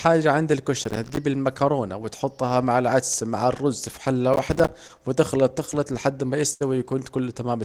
حاجة عندي الكشري، هتجيب المكرونة وتحطها مع العدس مع الرز في حلة واحدة وتخلط تخلط لحد ما يستوي ويكون كله تمام